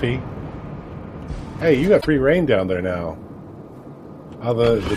Hey, you got free reign down there now. Oh, the, the